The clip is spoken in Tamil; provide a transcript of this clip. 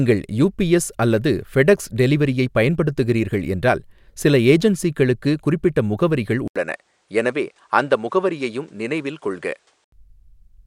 நீங்கள் யுபிஎஸ் அல்லது ஃபெடெக்ஸ் டெலிவரியைப் பயன்படுத்துகிறீர்கள் என்றால் சில ஏஜென்சிகளுக்கு குறிப்பிட்ட முகவரிகள் உள்ளன, எனவே அந்த முகவரியையும் நினைவில் கொள்க.